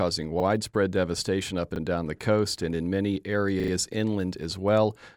causing widespread devastation up and down the coast and in many areas inland as well.